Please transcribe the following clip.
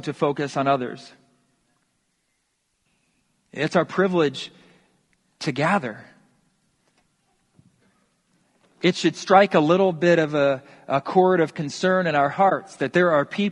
to focus on others. It's our privilege to gather it should strike a little bit of a, a, chord of concern in our hearts that there are people